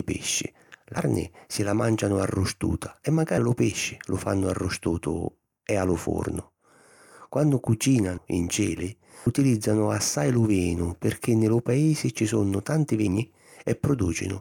pisci. La carni si la màncianu arrustuta e macari lu pisci lu fannu arrustutu e a lu furnu. Quannu cucìnanu in Cili, utilìzzanu assai lu vinu pirchì nni lu paisi ci sunnu tanti vigni e prodùcinu